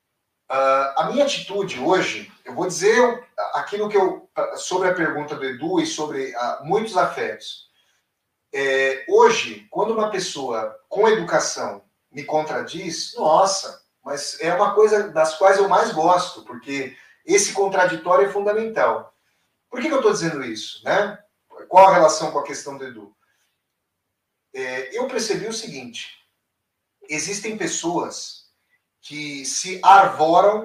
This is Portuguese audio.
Uh, a minha atitude hoje, eu vou dizer aquilo que eu sobre a pergunta do Edu e sobre uh, muitos afetos. É, hoje, quando uma pessoa com educação me contradiz, nossa, mas é uma coisa das quais eu mais gosto, porque esse contraditório é fundamental. Por que, que eu estou dizendo isso, né? Qual a relação com a questão do Edu? É, eu percebi o seguinte: existem pessoas que se arvoram